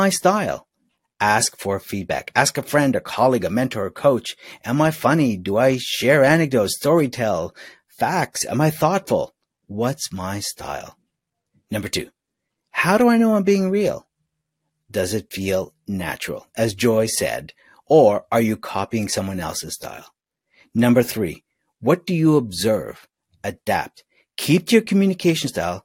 my style? Ask for feedback. Ask a friend, a colleague, a mentor, a coach. Am I funny? Do I share anecdotes, storytell, facts? Am I thoughtful? What's my style? Number two, how do I know I'm being real? Does it feel natural? As Joy said, or are you copying someone else's style? Number three, what do you observe? Adapt. Keep to your communication style,